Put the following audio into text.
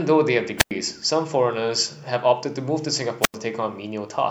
though they have degrees some foreigners have opted to move to Singapore to take on menial